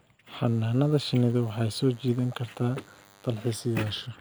Xannaanada shinnidu waxay soo jiidan kartaa dalxiisayaasha.